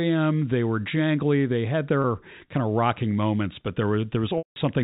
REM, they were jangly, they had their kind of rocking moments, but there were there was something